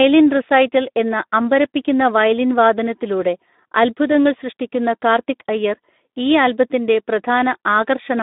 Violin recital എന്ന അമ്പരപ്പിക്കുന്ന violin വാദനത്തിലൂടെ അത്ഭുതങ്ങൾ സൃഷ്ടിക്കുന്ന കാർത്തിക് അയ്യർ ഈ ആൽബത്തിൻ്റെ പ്രധാന ആകർഷണമാണ്.